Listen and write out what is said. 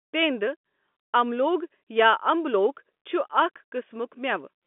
تینٛدٕ، اَملوگ یا اَمبلوگ چھُ اَکھ قِسمُک مؠوٕ ۔